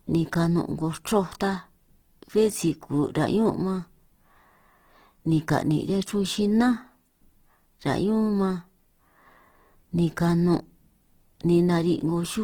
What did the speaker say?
ni kanun' 'ngo chroj ta, bé si kun' ra' ñun' man ni ka'nin' riñan chrun xinánj ra' ñún man, ni kanun' ni nari' 'ngo